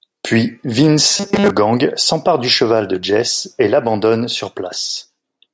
Puis, Vince et le gang s'emparent du cheval de Jess et l'abandonnent sur place.